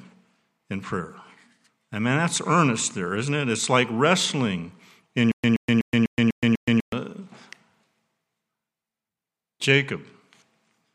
in prayer. I mean, that's earnest there, isn't it? It's like wrestling in uh, Jacob